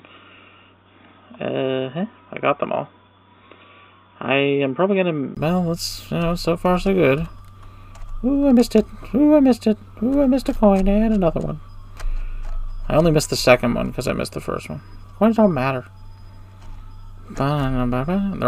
Uh, huh? I got them all. I am probably gonna. Well, let's. You know, so far so good. Ooh, I missed it. Ooh, I missed it. Ooh, I missed a coin and another one. I only missed the second one because I missed the first one. Coins don't matter. There aren't